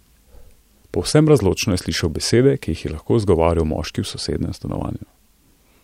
Povsem razločno je slišal besede, ki jih je izgovarjal moški v sosednjem stanovanju.